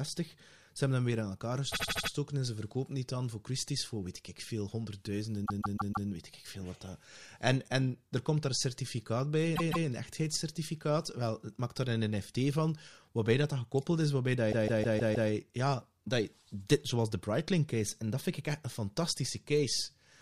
Ze hebben hem weer aan elkaar gestoken en ze verkopen die dan voor Christie's voor weet ik veel, honderdduizenden, weet ik veel wat dat. En, en er komt daar een certificaat bij, een echtheidscertificaat. Wel, het maakt daar een NFT van, waarbij dat, dat gekoppeld is, waarbij dat je, ja, dat zoals de Brightling case. En dat vind ik echt een fantastische case.